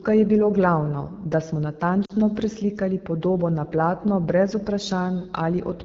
Tukaj je bilo glavno, da smo natančno preslikali podobo na platno brez vprašanj ali